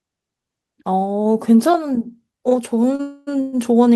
어, 괜찮은, 어, 좋은 조언인